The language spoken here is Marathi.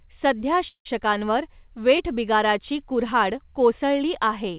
सध्या शिक्षकांवर वेठबिगाराची कुऱ्हाड कोसळली आहे.